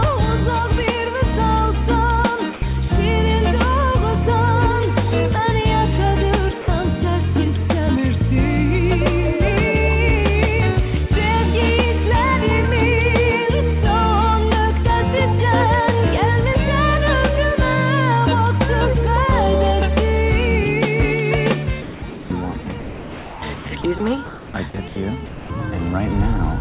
you. And right now,